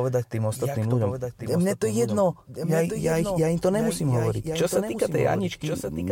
jak to povedať tým ostatným ľuďom. Mne to jedno, ja, ja, ich, ja im to nemusím hovoriť. Čo sa týka